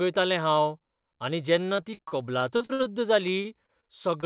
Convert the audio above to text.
रंगयतालें हांव आनी जेन्ना ती कबलातच रद्द जाली,